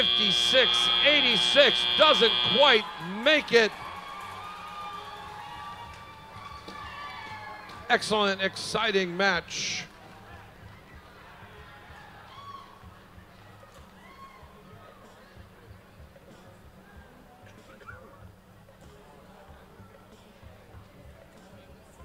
56 86 doesn't quite make it. Excellent, exciting match.